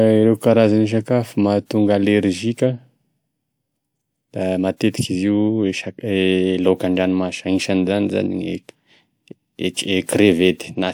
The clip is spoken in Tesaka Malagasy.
Ireo karazan'e sakafo mahatonga alerizika da matetiky izy io e isak- laoky andranomasy, agnisan'izanyzany gne krevity na